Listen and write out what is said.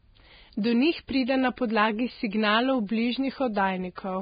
Do njih pride na podlagi signalov bližnjih oddajnikov.